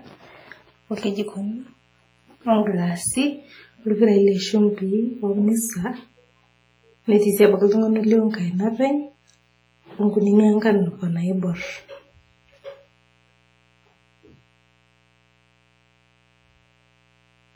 oo lkejikoni, oo glassi, oo lpirai le shumpii, oo misa netii sii abaki ltung'ane ,o lio ngaina apeny, oo nkunini angan nenenia naibor.